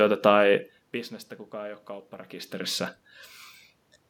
tai bisnestä, kukaan ei ole kaupparekisterissä.